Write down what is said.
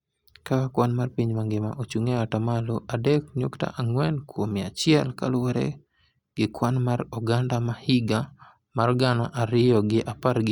kaka kwan mar piny mangima ochung’ e ata malo adek nyukta ang'wen kuom mia achiel kaluwore gi Kwan mar Oganda ma higa mar gana ariyo gi apar gi